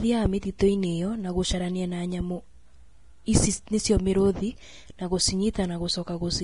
rũthiaga mĩtitũ-inĩ ĩyo, na gũcarania na nyamũ ici nĩ cio mĩrũthi na gũcinyita na gũcoka